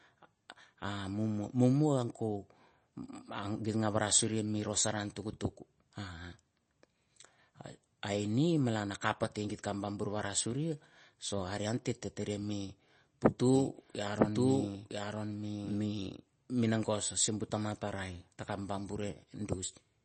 ah muh muh ahang coh, ging wam surr hi morroh sharr han tak tak, ah, ah hih malan akaph teh git kaph wan surrhi sorrh hi kan kaph cah burr teh reh mi puh teh baron mi meng neh gos, sim buh tamah tah rai tah kaph bah burr weh dus,